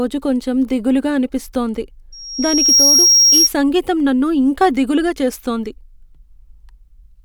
రోజు కొంచెం దిగులుగా అనిపిస్తోంది, దానికి తోడు ఈ సంగీతం నన్ను ఇంకా దిగులుగా చేస్తోంది.